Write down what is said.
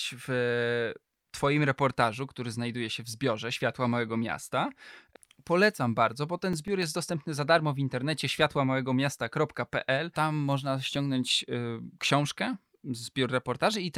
w Twoim reportażu, który znajduje się w zbiorze Światła Małego Miasta. Polecam bardzo, bo ten zbiór jest dostępny za darmo w internecie światłamałegomiasta.pl. Tam można ściągnąć y, książkę, zbiór reportaży i